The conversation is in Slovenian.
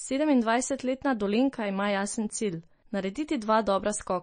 Sedemindvajsetletna Dolenjka ima jasen cilj: "Narediti dva dobra skoka.